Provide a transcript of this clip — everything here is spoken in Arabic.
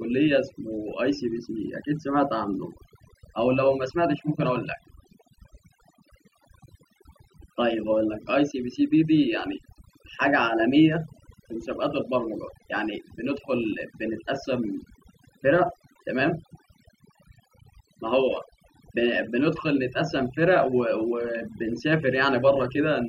الكليه اسمه اي سي بي سي اكيد سمعت عنه او لو ما سمعتش ممكن اقول لك. طيب اقول لك اي سي بي سي دي دي يعني حاجه عالميه في مسابقات البرمجه يعني بندخل بنتقسم فرق تمام ما هو بن- بندخل نتقسم فرق و- وبنسافر يعني بره كده